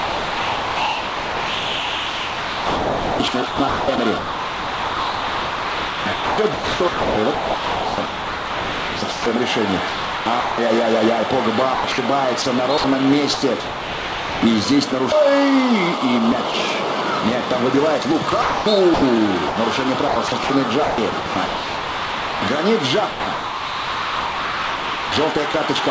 здорово подопечный Уная Эмери. Даже без Турейры. Вот вам, пожалуйста, со своим решением. Ай-яй-яй-яй, Погба ошибается на ровном месте. И здесь нарушение. И мяч. Нет, там выбивает Лукаку. Нарушение правил со стороны Джаки. Гранит Джака. Желтая карточка